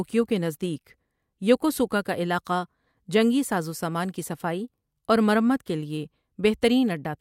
Tokyo کے نزدیک Yokosuka کا علاقہ جنگی سازو سامان کی صفائی اور مرمت کے لیے بہترین اڈا